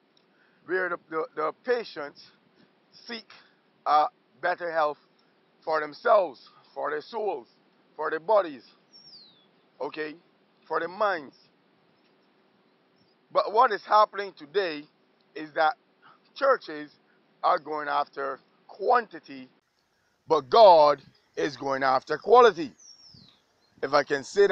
where the, the, the patients seek uh, better health for themselves, for their souls, for their bodies, okay, for their minds. But what is happening today is that churches are going after quantity, but God is going after quality. If I can say